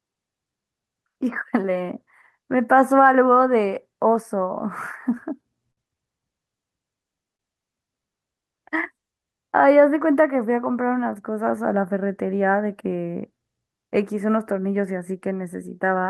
Híjole, me pasó algo de oso. Ay, haz de cuenta que fui a comprar unas cosas a la ferretería de que X unos tornillos y así que necesitaba.